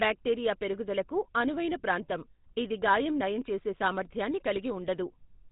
Bacteria పెరుగుదలకు అనువైన ప్రాంతం, ఇది గాయం నయం చేసే సామర్థ్యాన్ని కలిగి ఉండదు.